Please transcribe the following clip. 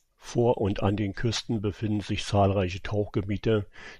Vor und an den Küsten befinden sich zahlreiche Tauchgebiete,